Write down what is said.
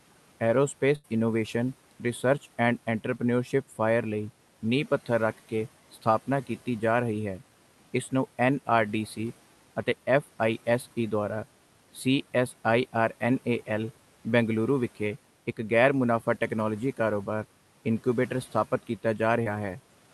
Aerospace innovation, research and entrepreneurship fire ਲਈ ਨੀਂਹ ਪੱਥਰ ਰੱਖ ਕੇ ਸਥਾਪਨਾ ਕੀਤੀ ਜਾ ਰਹੀ ਹੈ, ਇਸ ਨੂੰ ਐੱਨ ਆਰ ਡੀ ਸੀ ਅਤੇ ਐੱਫ਼ ਆਈ ਐੱਸ ਈ ਦੁਆਰਾ C S I R N A L, Bengaluru ਵਿਖੇ ਇੱਕ ਗ਼ੈਰ ਮੁਨਾਫਾ ਟੈਕਨਾਲੋਜੀ ਕਾਰੋਬਾਰ ਇਨਕੁਬੇਟਰ ਸਥਾਪਤ ਕੀਤਾ ਜਾ ਰਿਹਾ ਹੈ।